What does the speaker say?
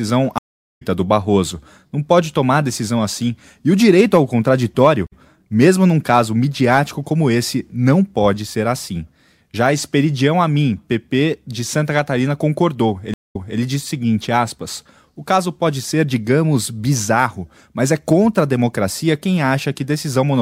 decisão afoita do Barroso. Não pode tomar decisão assim. E o direito ao contraditório mesmo num caso midiático como esse, não pode ser assim. Já Esperidião Amin, PP de Santa Catarina, concordou. Ele disse o seguinte, aspas, o caso pode ser, digamos, bizarro, mas é contra a democracia quem acha que decisão